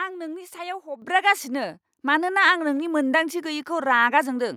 आं नोंनि सायाव हब्रागासिनो मानोना आं नोंनि मोनदांथि गैयैखौ रागा जोंदों।